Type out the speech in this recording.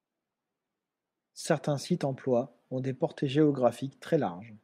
Certains sites emploi ont des portées géographiques très larges.